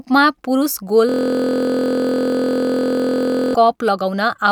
रूपमा, पुरुष कप लगाउन